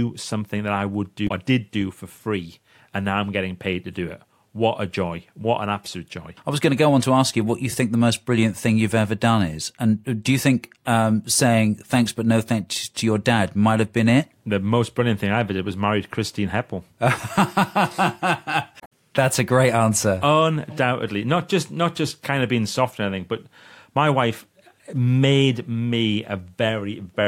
something that I would do or did do for free, and now I'm getting paid to do it. What a joy. What an absolute joy. I was going to go on to ask you what you think the most brilliant thing you've ever done is. And uh, do you think um, saying thanks but no thanks to your dad might have been it? The most brilliant thing I ever did was married Christine Heppell. That's a great answer. Undoubtedly. Not just not just kind of being soft or anything, but my wife made me a very,